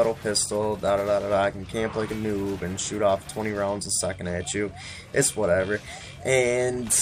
auto pistol, da da da da da, can camp like a noob and shoot off 20 rounds a second at you. It's whatever. And